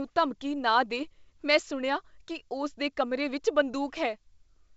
ਧਮਕੀ ਨਾ ਦੇ ਮੈਂ ਸੁਣਿਆ ਕੀ ਉਸ ਦੇ ਕਮਰੇ ਵਿੱਚ ਬੰਦੂਕ ਹੈ